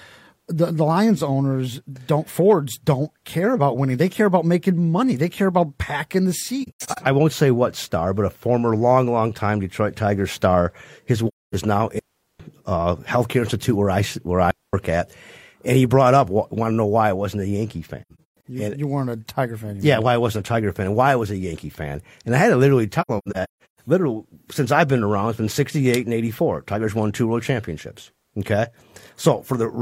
the, the Lions owners don't Fords don't care about winning. They care about making money. They care about packing the seats. I, I, won't say what star, but a former long, long time Detroit Tigers star. His is now in uh, healthcare institute where I where I work at, and he brought up want to know why I wasn't a Yankee fan. You, and, you weren't a Tiger fan. Yeah, mean. why I wasn't a Tiger fan, and why I was a Yankee fan, and I had to literally tell him that. Literally, since I've been around, it's been 68 and 84. Tigers won two world championships. Okay. So for the